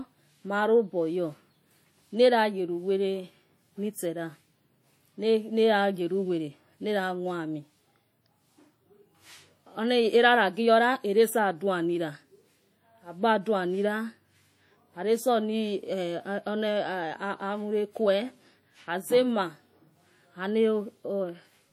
maro boyo nerayeruwere ni tsera ne nerage nuwere ne rawami oni erara nagi iyora eresadua nira agbadua nira are soni ah ahmire que azema ah